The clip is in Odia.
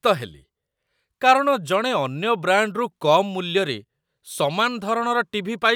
ହେଲି, କାରଣ ଜଣେ ଅନ୍ୟ ବ୍ରାଣ୍ଡରୁ କମ୍ ମୂଲ୍ୟରେ ସମାନ ଧରଣର ଟି.ଭି.